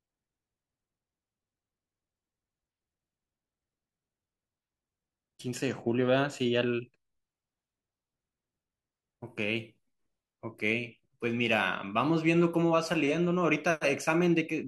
quince de julio, ¿verdad? Sí, ya el... Ok, ok. Pues mira, vamos viendo cómo va saliendo, ¿no? Ahorita examen de que,